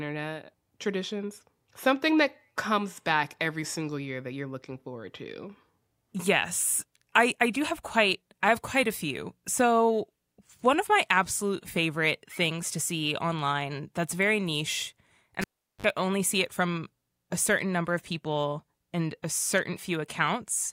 internet traditions? Something that comes back every single year that you're looking forward to? Yes. I, I do have quite I have quite a few. So one of my absolute favorite things to see online that's very niche and I only see it from a certain number of people and a certain few accounts